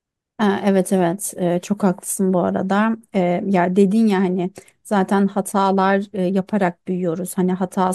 Ha, Evet evet Ee, çok haklısın bu arada. Ee, ya dedin ya hani zaten hatalar e, yaparak büyüyoruz. Hani hatasız